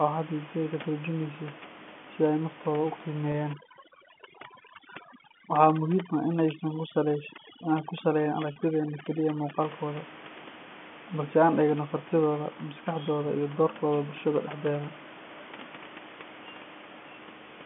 oo had iyo jeer ka tarjumeysa sida ay naftooda u qiimeeyaan. Waxaa muhiim ah in aynaan ku salayn aragtideenna kaliya muuqaalkooda, balse aan eegno kartidooda, maskaxdooda, iyo doorkooda bulshada dhexdeeda.